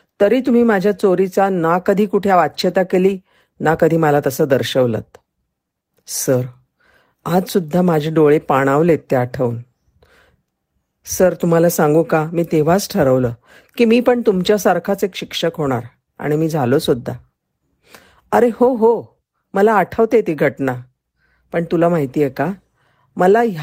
तरी तुम्ही माझ्या चोरीचा ना कधी कुठे वाच्यता केली ना कधी मला तसं दर्शवलं सर आज सुद्धा माझे डोळे पाणावलेत ते आठवून सर तुम्हाला सांगू का मी तेव्हाच ठरवलं की मी पण तुमच्यासारखाच एक शिक्षक होणार आणि मी झालो सुद्धा अरे हो हो मला आठवते ती घटना पण तुला माहिती आहे का मला